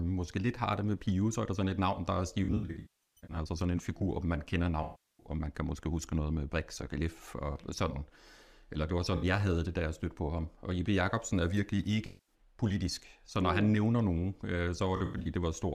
måske lidt har det med Pio, så er der sådan et navn, der er stivnet lidt i historien, altså sådan en figur, man kender navnet og man kan måske huske noget med Brix og Galif og sådan. Eller det var sådan, jeg havde det, da jeg stødte på ham. Og Ibe Jacobsen er virkelig ikke politisk, så når han mm. nævner nogen, øh, så var det fordi, det var stort.